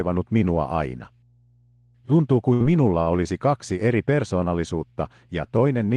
vaivannut minua aina. Tuntuu kuin minulla olisi kaksi eri persoonallisuutta ja toinen